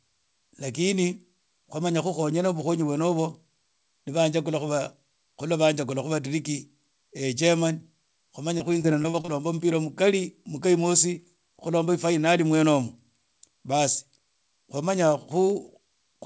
lakini khwamanya khukhinya bukhonyi bwene hobwo ni banjagula khuba ni khuli banjagula khuba trirki eeeh chairman kwamanya khulomba mpira khundi mkhari mkaimosi khulomba ifainali mwene omwo baaab kwamanya